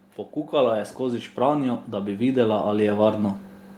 Pokukala je skozi špranjo, da bi videla, ali je varno.